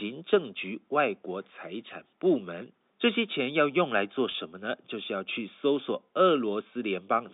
行政局外国财产部门。这些钱要用来做什么呢？就是要去搜索俄罗斯联邦、